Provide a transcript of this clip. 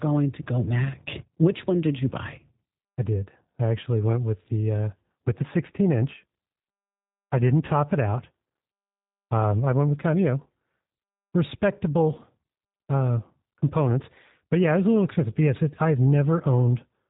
going to go Mac. Which one did you buy? I did. I actually went with the uh, with the 16 inch. I didn't top it out. Um, I went with kind of you know, respectable uh, components, but yeah, it was a little expensive. But yes, I've never owned